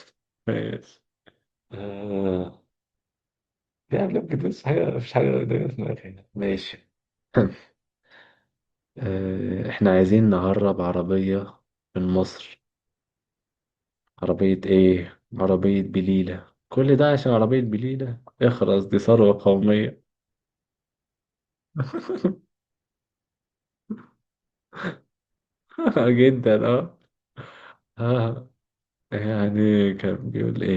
ماشي آه. يعني لا بجد مفيش حاجة مفيش حاجة دايما في دماغي هنا ماشي آه، احنا عايزين نهرب عربية من مصر عربية ايه عربية بليلة كل ده عشان عربية بليلة اخرس دي ثروة قومية آه، جدا اه اه يعني كان بيقول